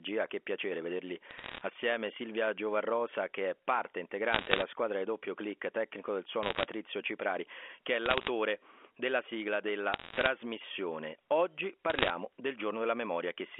regia, che piacere vederli assieme Silvia Giovarrosa che è parte integrante della squadra di Doppio Click, tecnico del suono Patrizio Ciprari, che è l'autore della sigla della trasmissione. Oggi parliamo del giorno della memoria che si